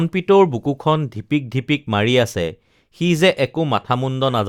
কণপিতৌৰ বুকুখন ঢিপিক ঢিপিক মাৰি আছে সি যে একো মাথা মুণ্ড